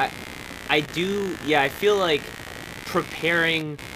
I I do. Yeah, I feel like preparing